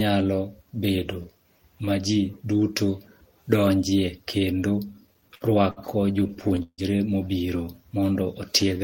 manyalo bedo ma jii duto donjie kendo rwako jopuonjre mobiro mondo otiegre